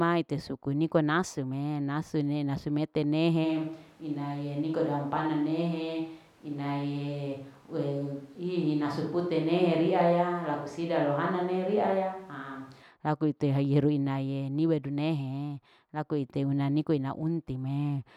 ma ite suku niko nasu me nasu ne. nasu mete nehe inaye niko daon panda nehe inaye ue ihi nasu pute nehe riaya laku sida lohana ne ria ya laku ite haro inaye niwedu nehe laku ite una niko ina untime